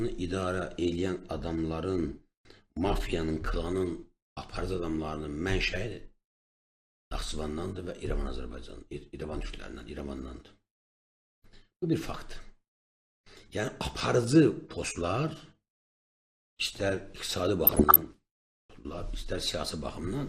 idarə edən adamların, mafiyanın, klanın aparat adamlarının mənşəyi Naxçıvandandır və İrəvan Azərbaycan, İrəvan türklərindən, İrəvandandır. Bu bir faktdır. Yəni aparıcı postlar istər iqtisadi baxımdan tutdular, istər siyasi baxımdan